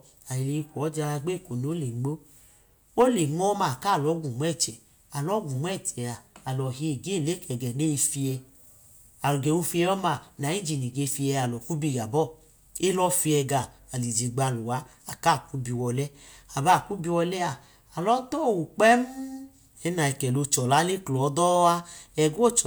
aleyi kwọ ja gbeko nole nmo, ole nmo ọma aka lọ gwu nmẹchẹ, alọ gwu nmẹchẹa alọ hegeyi le keje neyi fiye, ẹgofiyẹ ọma nayi enjini gefijẹ a, alọ kwu bi gabọ elọfiyẹ ga alije gba luwa akwu biwọle, aba lwu biwole a, alọ towu kpem ẹ nayi kẹla ochọla le kulọdọ a, ẹga ochọla